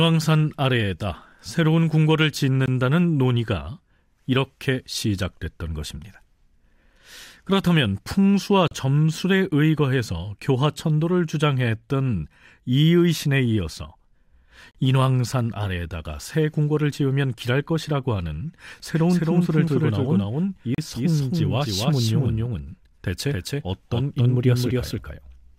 인왕산 아래에다 새로운 궁궐을 짓는다는 논의가 이렇게 시작됐던 것입니다. 그렇다면 풍수와 점술에 의거해서 교화천도를 주장했던 이의신에 이어서 인왕산 아래에다가 새 궁궐을 지으면 길할 것이라고 하는 새로운 풍수를 들고 나온 이 성지와 시문용은 대체 어떤 인물이었을까요?